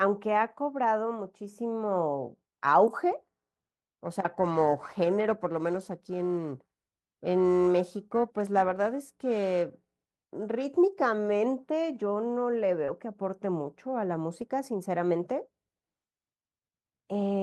aunque ha cobrado muchísimo auge, o sea, como género, por lo menos aquí en, en México, pues la verdad es que rítmicamente yo no le veo que aporte mucho a la música, sinceramente. Eh,